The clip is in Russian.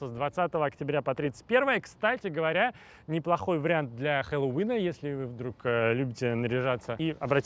с 20 октября по 31. Кстати говоря, неплохой вариант для Хэллоуина, если вы вдруг э, любите наряжаться. И обратить